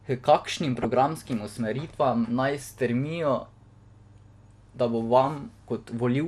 H kakšnim programskim usmeritvam naj stremijo, da bo vam, kot